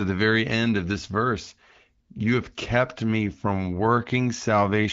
at the very end of this verse, You have kept me from working salvation